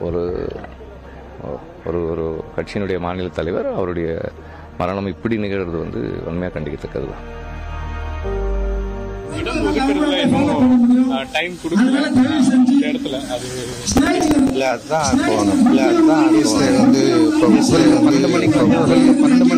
ஒரு ஒரு ஒரு கட்சியினுடைய மாநில தலைவர் அவருடைய மரணம் இப்படி நிகழ்கிறது வந்து வன்மையாக கண்டிக்கத்தக்கது தான் வந்து இன்னும் டைம் இந்த இடத்துல அதுதான் இப்போ வந்து இப்போ பன்னெண்டு மணிக்கு வந்து ஒரு